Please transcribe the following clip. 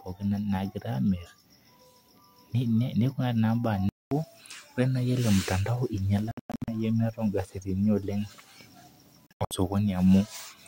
pookin naagira aamir. neku naa mbaa ore naaji ele mutandao ingialaka naaji emirata ok gasetini oleng, osokoni amu